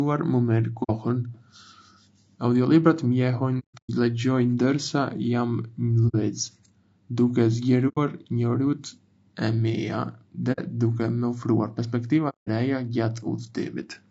më mirë kohën. Audiolibrat më lejojnë të 'lexoj' ndërsa jam në lëvizje, duke zgjeruar njohuritë e mia dhe duke më ofruar perspektiva të reja gjatë udhëtimit.